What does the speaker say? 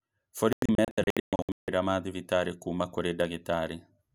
Borithi metereire maumĩrĩra ma thibitarĩ kũũma kũrĩ ndagĩtarĩ